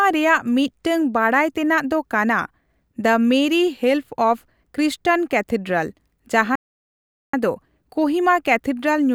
ᱨᱮᱭᱟᱜ ᱢᱤᱫ ᱴᱟᱝ ᱵᱟᱰᱟᱭ ᱛᱮᱱᱟᱜ ᱫᱚ ᱠᱟᱱᱟ the Mary help of Christians cathedral, ᱡᱟᱦᱟᱸ ᱫᱚ ᱠᱳᱦᱤᱢᱟ ᱠᱮᱛᱷᱮᱰᱨᱞᱟᱞ